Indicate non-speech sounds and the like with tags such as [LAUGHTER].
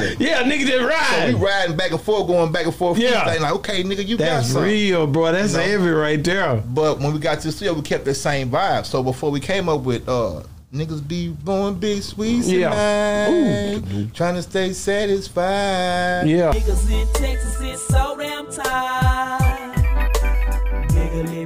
[LAUGHS] yeah, nigga did ride. So we riding back and forth, going back and forth. Yeah. Like okay, nigga, you That's got real, bro. That's you know? heavy right there. But when we got to the studio, we kept the same vibe. So before we came up with uh Niggas be going big sweets yeah. Trying to stay satisfied. Yeah. Niggas in Texas is so damn tired. Nigga living